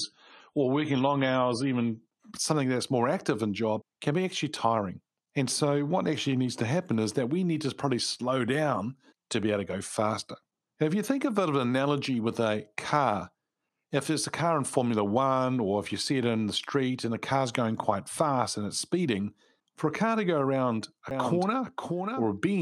or working long hours, even something that's more active than job, can be actually tiring. And so, what actually needs to happen is that we need to probably slow down to be able to go faster. if you think of it of an analogy with a car, if it's a car in Formula One, or if you see it in the street and the car's going quite fast and it's speeding, for a car to go around a corner or a bend,